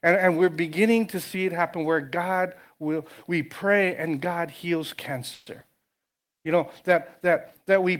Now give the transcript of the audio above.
And, and we're beginning to see it happen where God will, we pray and God heals cancer. You know, that, that, that we